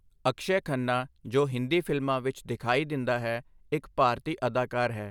ਅਕਸ਼ੈ ਖੰਨਾ ਜੋ ਹਿੰਦੀ ਫ਼ਿਲਮਾਂ ਵਿੱਚ ਦਿਖਾਈ ਦਿੰਦਾ ਹੈ, ਇੱਕ ਭਾਰਤੀ ਅਦਾਕਾਰ ਹੈ।